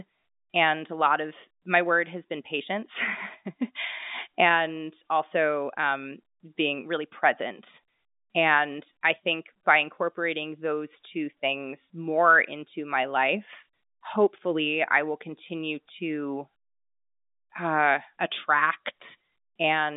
and a lot of my word has been patience and also um, being really present. And I think by incorporating those two things more into my life, hopefully I will continue to uh, attract and